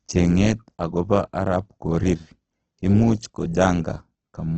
Chenget agopa arap korir,"imuch ko janga,"kamwa